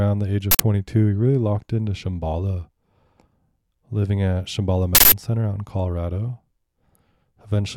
around the age of 22, he really locked into Shambhala, living at Shambhala Mountain Center out in Colorado eventually